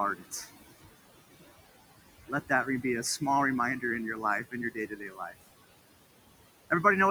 guard it. Let that be a small reminder in your life, in your day to day life. Everybody know